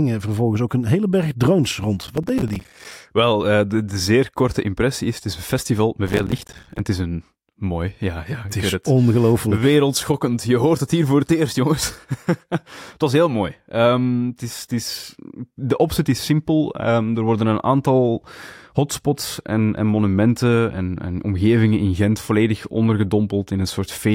hingen vervolgens ook een hele berg drones rond. Wat deden die? Wel, eh, de, zeer korte impressie is, het is een festival met veel licht. En het is een Mooi, ja, ja. Het is ongelooflijk. Wereldschokkend. Je hoort het hier voor het eerst, jongens. het was heel mooi. Ehm, het is, het is, de opzet is simpel. Ehm, er worden een aantal hotspots en, en monumenten en, en, omgevingen in Gent volledig ondergedompeld in een soort